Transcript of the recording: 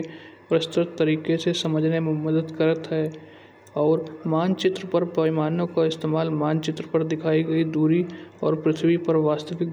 प्रस्तुत तरीके से समझने में मदद करता है। और मानचित्र पर परमाणु को इस्तेमाल मानचित्र पर दिखाई गई दूरी और पृथ्वी पर वास्तविक